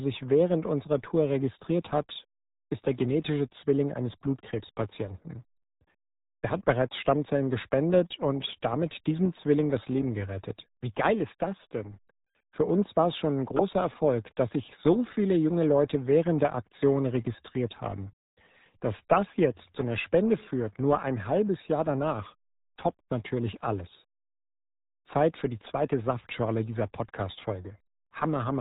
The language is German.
sich während unserer Tour registriert hat, ist der genetische Zwilling eines Blutkrebspatienten. Er hat bereits Stammzellen gespendet und damit diesem Zwilling das Leben gerettet. Wie geil ist das denn? Für uns war es schon ein großer Erfolg, dass sich so viele junge Leute während der Aktion registriert haben. Dass das jetzt zu einer Spende führt, nur ein halbes Jahr danach, toppt natürlich alles. Zeit für die zweite Saftschorle dieser Podcast-Folge. Hammer, hammer,